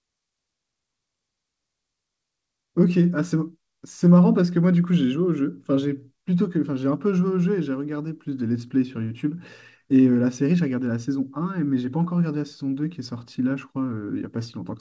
ok. Ah, c'est c'est marrant parce que moi, du coup, j'ai joué au jeu. Enfin, j'ai plutôt que, enfin, j'ai un peu joué au jeu et j'ai regardé plus de let's play sur YouTube. Et euh, la série, j'ai regardé la saison un et- mais j'ai pas encore regardé la saison 2 qui est sortie là, je crois, euh, il y a pas si longtemps que